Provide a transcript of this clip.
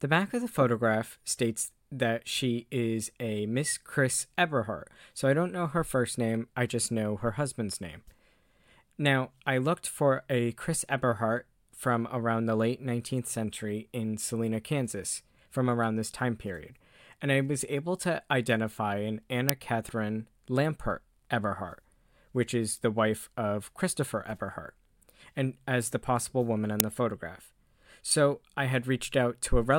the back of the photograph states that she is a Miss Chris Everhart. So I don't know her first name, I just know her husband's name. Now, I looked for a Chris Everhart from around the late 19th century in Salina, Kansas, from around this time period, and I was able to identify an Anna Catherine Lampert Everhart, which is the wife of Christopher Everhart, and as the possible woman in the photograph. So I had reached out to a